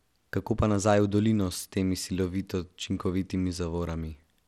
Kako pa nazaj v dolino s temi silovito učinkovitimi zavorami?